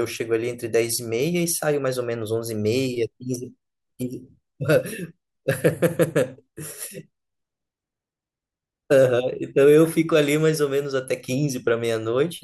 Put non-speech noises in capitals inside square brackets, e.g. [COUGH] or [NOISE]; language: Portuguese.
eu chego ali entre 10 e meia e saio mais ou menos 11 e meia, 15, 15. [LAUGHS] Aham, Então eu fico ali mais ou menos até 15 para meia-noite,